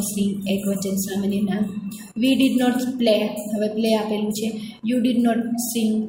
સિંગ એક વચન સામાન્ય નામ વી ડીડ નોટ પ્લે હવે પ્લે આપેલું છે યુ ડીડ નોટ સિંગ